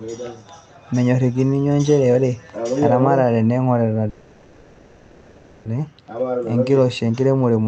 Menyorokinoyu njere ore eramatare neingorita tenkiroshi enkiremore